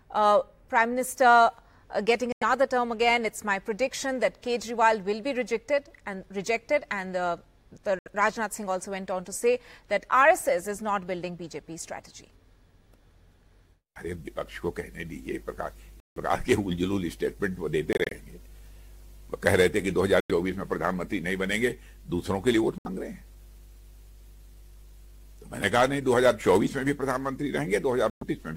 uh, Prime Minister uh, getting another term again. It's my prediction that Kejriwal will be rejected and rejected. And uh, the Rajnath Singh also went on to say that RSS is not building BJP strategy. अरे विपक्ष को कहने दीजिए प्रकार प्रकार के उलझुल statement वो देते रहेंगे वो कह रहे थे कि 2024 में प्रधानमंत्री नहीं बनेंगे दूसरों के लिए वोट मांग रहे हैं तो मैंने कहा नहीं 2024 में भी प्रधानमंत्री रहेंगे दो में भी